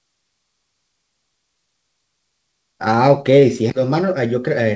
Ah, ok, si es dos manos, ah, yo creo, a